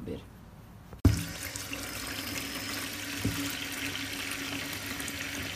bere